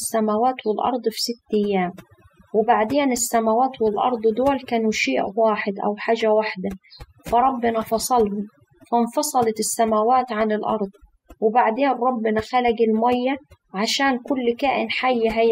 السماوات والأرض في ست أيام وبعدين السماوات والأرض دول كانو شيء واحد أو حاجة واحدة فربنا فاصلهم فاتفصلت السماوات عن الأرض، وبعدين ربنا خلق الميه عشان كل كائن حي